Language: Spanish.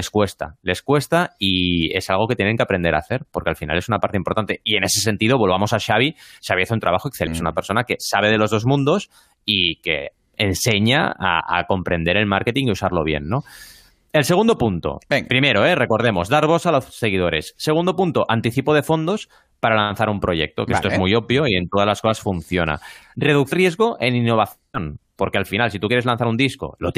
cuesta, les cuesta y es algo que tienen que aprender a hacer, porque al final es una parte importante. Y en ese sentido, volvamos a Xavi, Xavi hace un trabajo excelente, es mm. una persona que sabe de los dos mundos y que enseña a, comprender el marketing y usarlo bien, ¿no? El segundo punto. Primero, ¿eh? recordemos, dar voz a los seguidores. Segundo punto, anticipo de fondos para lanzar un proyecto, que esto es muy obvio y en todas las cosas funciona. Reducción riesgo en innovación. Porque al final, si tú quieres lanzar un disco, lo